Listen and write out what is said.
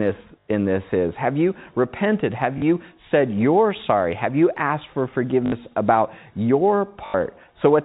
this, in this is? Have you repented? Have you said you're sorry? Have you asked for forgiveness about your part? So, what